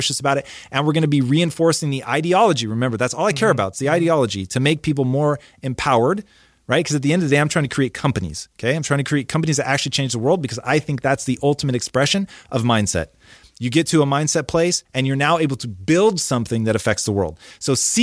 about it, and we're going to be reinforcing the ideology. Remember, that's all I care mm-hmm. about. It's the ideology to make people more empowered right? Because at the end of the day, I'm trying to create companies, okay? I'm trying to create companies that actually change the world because I think that's the ultimate expression of mindset you get to a mindset place and you're now able to build something that affects the world. So